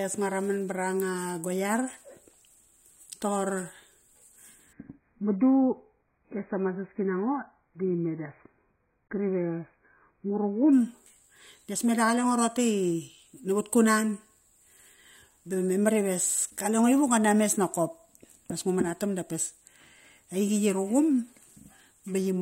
nga raman barangaga iar. Toqor madu i as ama saski nango di me das kri ve ngu ruqum dias meda qalengo roqote i navat ku nan. Bawa memar ives kale ngo ivuk nguat names nokop. Pas ngumanatam dapes aiqi yi ruqum ba yi